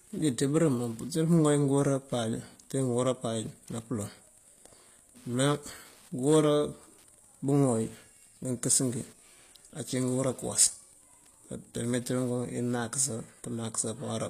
Nji ţibërëm mampurir pëŋoy ngëwora paaj na- pëlon, nak ngëwora bëŋoy ngakësëngi aci ngëwora këwas kapermetirugun inakësa pënakësa pawarapi.